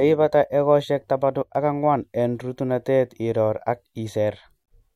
Ileibata iekosiek tamanu ak angwa en rutunet iror ak iser.